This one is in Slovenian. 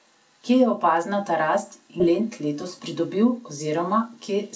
Kje je opazna ta rast Lent letos pridobil oziroma kje